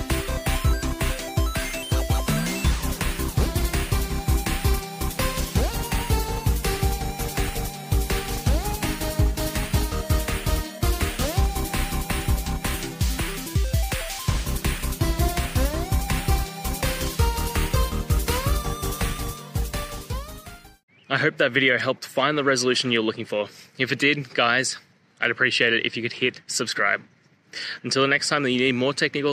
I hope that video helped find the resolution you're looking for. If it did, guys, I'd appreciate it if you could hit subscribe. Until the next time that you need more technical